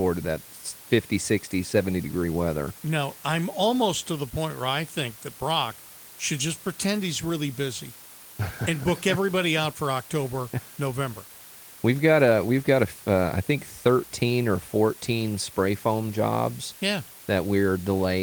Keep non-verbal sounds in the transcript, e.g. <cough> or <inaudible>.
forward to that 50, 60, 70 degree weather. No, I'm almost to the point where I think that Brock should just pretend he's really busy and book everybody out for October, <laughs> November. We've got a we've got a uh, I think 13 or 14 spray foam jobs. Yeah that we're delaying